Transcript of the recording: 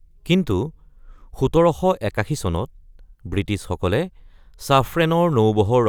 কিন্তু ১৭৮১ চনত ব্ৰিটিছসকলে ছাফ্ৰেনৰ নৌবহৰ